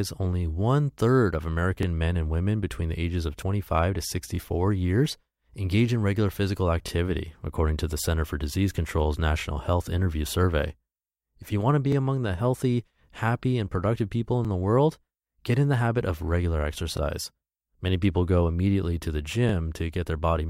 only one third of American men and women between the ages of 25 to 64 years engage in regular physical activity, according to the Center for Disease Control's National Health Interview Survey. If you want to be among the healthy, happy, and productive people in the world, get in the habit of regular exercise. Many people go immediately to the gym to get their body